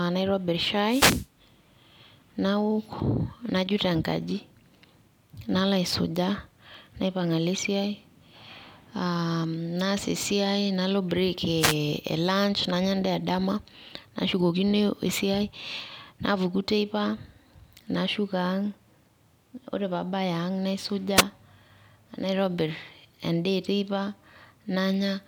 naitobir shai, naok najut enkaji, nalo aisuja, naipang' alo esiai. Ah naas esiai, nalo break e lunch, nanya endaa edama nashukokino esiai. Napuku teipa, nashuko ang'. Ore pabaya ang' naisuja, naitobir endaa eteipa, nanya